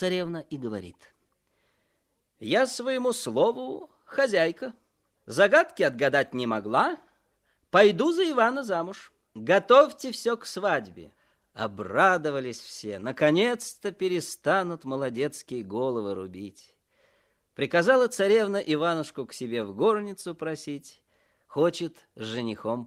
царевна и говорит. «Я своему слову хозяйка. Загадки отгадать не могла. Пойду за Ивана замуж. Готовьте все к свадьбе. Обрадовались все, наконец-то перестанут молодецкие головы рубить. Приказала царевна Иванушку к себе в горницу просить, хочет с женихом